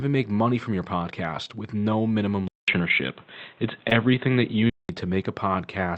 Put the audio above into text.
even make money from your podcast with no minimum listenership. It's everything that you need to make a podcast